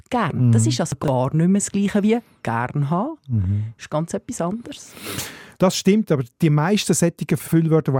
gern. Mhm. Das ist also gar nicht mehr das Gleiche wie gern haben. Mhm. Das ist ganz etwas anderes. Das stimmt, aber die meisten sättigen Füllwörter, die